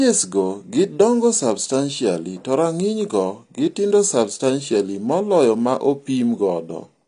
Ranges go gidongo substantially to rang'iny go gitindo substantially moloyo ma opimgodo